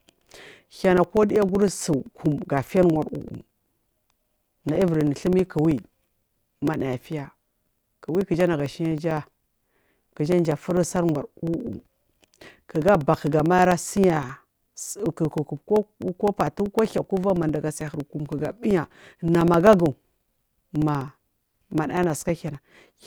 hirana ko ɗuya gursu kum gafiya awar wuwushi naya ivur nu thumi kuwi manaya fiya kuwi kuji nagu ashinaja kuzamji furi su angwawr wuwhi kugu ba gamarasiya kuku ko pathi kuwan gasa biya nama gagu ma naya anaska hiyaku